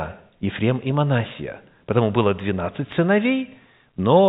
Ефрем и Манасия. Потому было 12 сыновей, но